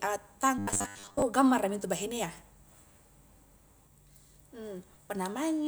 a tangkasa, oh gammarami intu bahinea, punna maingmi